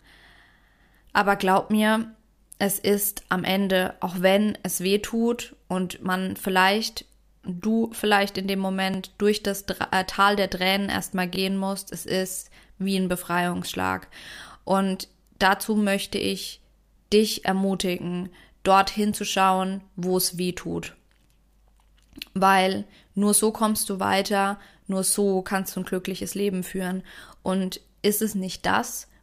aber glaub mir, es ist am Ende, auch wenn es weh tut und man vielleicht, du vielleicht in dem Moment durch das äh, Tal der Tränen erstmal gehen musst, es ist wie ein Befreiungsschlag. Und dazu möchte ich dich ermutigen, dorthin zu schauen, wo es weh tut. Weil nur so kommst du weiter, nur so kannst du ein glückliches Leben führen. Und ist es nicht das,